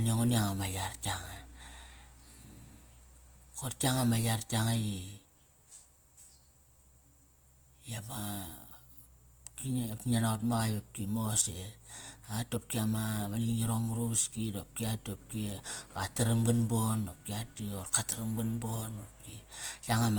nania ngo ni yanga ma yar yanga. Koir yanga ma yar yanga i, i ama opki ngi, opki ngia naqot ma qa i opki mos eh? Ak dopki ama, ma lingirong mar uvaski, dopki ak dopki qa taram gan bon, dopki ak da qoir ka taram gan bon qopki. Yanga ma